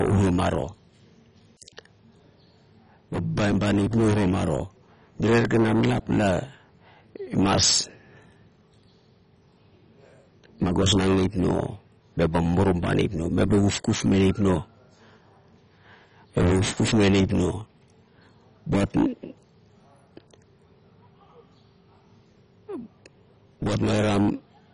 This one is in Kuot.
urio maro, eba babaim ba neip nuo o urio maro. Mirie ganam lap la imas magosnang neip nuo meba mumurum ba neip nuo meba kufkufmeng neip nuo, meba kufkufmeng neip nuo buat nuiram,